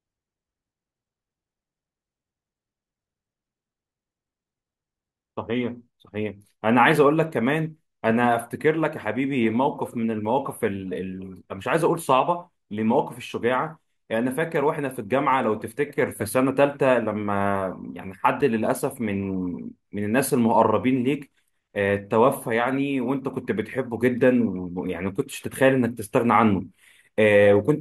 صحيح صحيح انا عايز اقول لك كمان انا افتكر لك يا حبيبي موقف من المواقف ال... ال... مش عايز اقول صعبه لمواقف الشجاعه يعني انا فاكر واحنا في الجامعه لو تفتكر في سنه ثالثه لما يعني حد للاسف من من الناس المقربين ليك آه، توفى يعني وانت كنت بتحبه جدا ويعني ما كنتش تتخيل انك تستغنى عنه آه، وكنت